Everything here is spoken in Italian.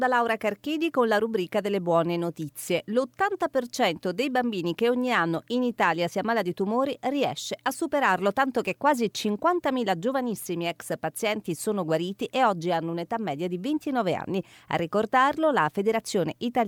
da Laura Carchidi con la rubrica delle buone notizie. L'80% dei bambini che ogni anno in Italia si ammala di tumori riesce a superarlo, tanto che quasi 50.000 giovanissimi ex pazienti sono guariti e oggi hanno un'età media di 29 anni. A ricordarlo la Federazione Italiana